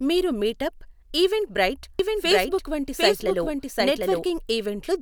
మీరు Meetup, Eventbrite, Facebook వంటి సైట్లలో నెట్వర్కింగ్ ఈవెంట్లు